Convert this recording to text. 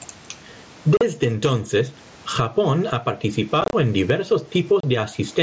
Desde entonces, Japón ha participado en diversos tipos de